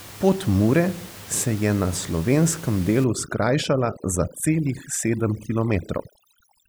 Pot Mure se je na slovenskem delu skrajšala za celih sedem kilometrov.